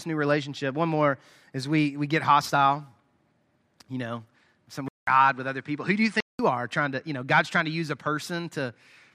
new relationship. One more as we, we get hostile, you know some with God, with other people. Who do you think you are trying to, you know, God's trying to use a person to